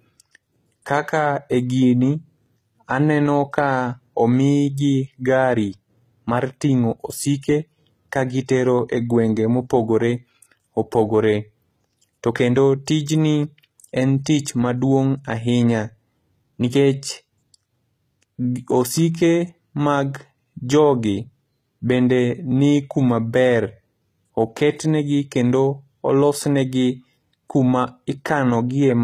Kaka e gini, aneno ka omigi gari mar ting'o osike, ka gitero e gwenge mopogore opogore. To kendo tijni en tich maduong' ahinya. Nikech osike mag jogi, bende ni kuma ber, oket negi kendo olos negi kuma ikano gie